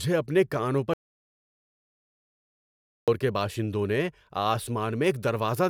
اپنے کانوں پر کے باشندوں نے آسمان میں ایک دروازہ